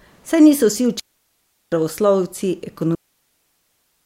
Saj niso vsi naravoslovci, ekonomisti, tehniki.